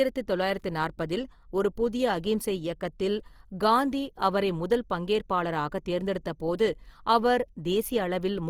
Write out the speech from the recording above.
ஆயிரத்து தொள்ளாயிரத்து நாற்பதில் ஒரு புதிய அகிம்சை இயக்கத்தில் காந்தி அவரை முதல் பங்கேற்பாளராகத் தேர்ந்தெடுத்த போது அவர் தேசியளவில்